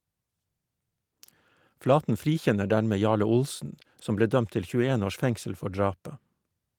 Flaten frikjenner dermed Jarle Olsen, som ble dømt til 21 års fengsel for drapet.